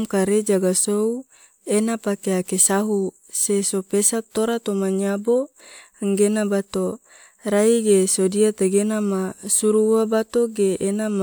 kare jaga sou ena pake ake sahu se so pesa tora toma nyabo enggena bato, rai ge sodia tegena ma, suru ua bato ge ena